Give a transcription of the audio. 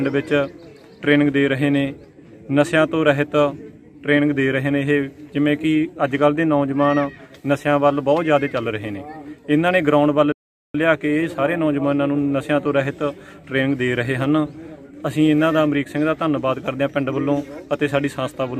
ਪਿੰਡ ਵਿੱਚ ਟ੍ਰੇਨਿੰਗ ਦੇ ਰਹੇ ਨੇ ਨਸ਼ਿਆਂ ਤੋਂ ਰਹਿਤ ਟ੍ਰੇਨਿੰਗ ਦੇ ਰਹੇ ਨੇ ਇਹ ਜਿਵੇਂ ਕਿ ਅੱਜ ਕੱਲ ਦੇ ਨੌਜਵਾਨ ਨਸ਼ਿਆਂ ਵੱਲ ਬਹੁਤ ਜ਼ਿਆਦਾ ਚੱਲ ਰਹੇ ਨੇ ਇਹਨਾਂ ਨੇ ਗਰਾਊਂਡ ਵੱਲ ਲਿਆ ਕੇ ਸਾਰੇ ਨੌਜਵਾਨਾਂ ਨੂੰ ਨਸ਼ਿਆਂ ਤੋਂ ਰਹਿਤ ਟ੍ਰੇਨਿੰਗ ਦੇ ਰਹੇ ਹਨ ਅਸੀਂ ਇਹਨਾਂ ਦਾ ਅਮਰੀਕ ਸਿੰਘ ਦਾ ਧੰਨਵਾਦ ਕਰਦੇ ਹਾਂ ਪਿੰਡ ਵੱਲੋਂ ਅਤੇ ਸਾਡੀ ਸੰਸਥਾ